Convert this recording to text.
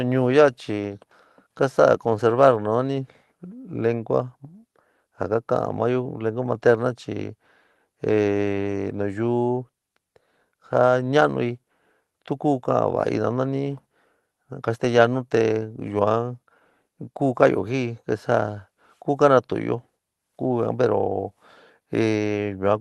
ñuú ya'a chi ka sa'a conservar nanani lengua ja ka ka'an maáyo lengua materna chi ehh nayíu ja ña'anui tu ku ka'an vai nanani castellanu te yuan ku ka'anyo jin'ɨ ntesaa ku ka natu'unyo pero ehh yuan